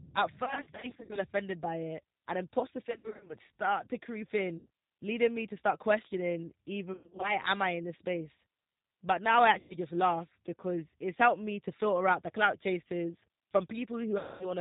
At first, I used to feel offended by it, and imposter syndrome would start to creep in, leading me to start questioning even why am I in this space? But now I actually just laugh because it's helped me to filter out the clout chasers from people who want